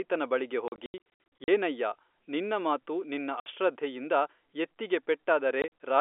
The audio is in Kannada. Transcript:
ರೈತನ ಬಳಿಗೆ ಹೋಗಿ ಏನಯ್ಯಾ ನಿನ್ನ ಮಾತು ನಿನ್ನ ಅಶ್ರದ್ದೆಯಿಂದ ಎತ್ತಿಗೆ ಪೆಟ್ಟಾದರೆ